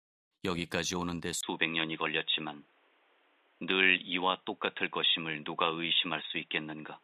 여기까지 오는데 수백 년이 걸렸지만 늘 이와 똑같을 것임을 누가 의심할 수 있겠는가?